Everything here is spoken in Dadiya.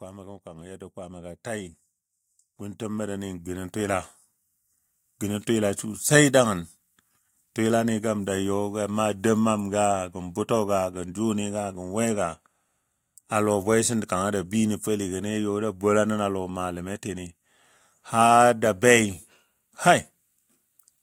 kwaama gəm kang yarda kwaamagɔ a tai guntəm məndini n gə nə twila sosai dagən. Twila ni kam da yɔ gɔ maa dou mam ka, gən bʊtɔ gən jʊni ga gən nwe ga. A lɔ bwe sən kanga ja bəi nən faligən yɔ bola nən a lɔ malamaitini har da bei, hai!